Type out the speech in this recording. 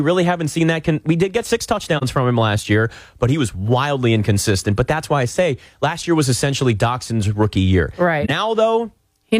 really haven't seen that. Con- we did get six touchdowns from him last year, but he was wildly inconsistent. But that's why I say last year was essentially Doctson's rookie year. Right. Now, though, he